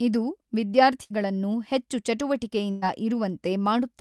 ಇದು ವಿದ್ಯಾರ್ಥಿಗಳನ್ನು ಹೆಚ್ಚು ಚಟುವಟಿಕೆಯಿಂದ ಇರುವಂತೆ ಮಾಡುತ್ತದೆ.